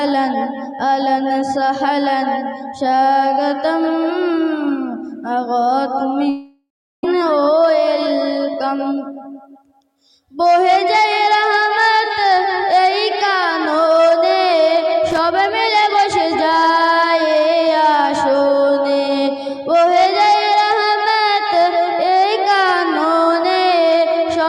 ألن سهلا شاغة أغاثمهما ويلكم বহে যায় রহমত এই কাননে সবে মিলে বসে যায়